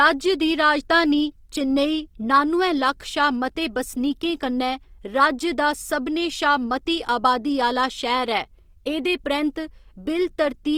राज्य दी राजधानी चेन्नई नानुए लक्ख शा मते बसनीकें कन्नै राज्य दा सभनें शा मती अबादी आह्‌‌‌ला शैह्‌र ऐ, एह्‌‌‌दे परैंत्त बिल तरतीब